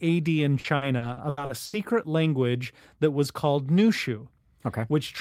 AD in China about a secret language that was called Nushu okay. which